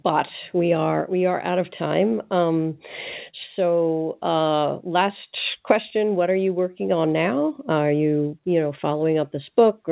but we are we are out of time. Um, so, uh, last question: What are you working on now? Are you you know following up this book,